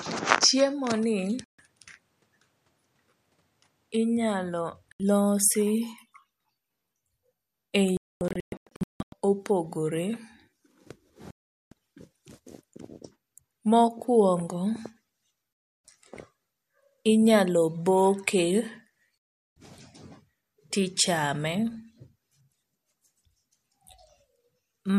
Chiemo ni inyalo losi e yore ma opogore. Mokuongo inyalo boke tichame.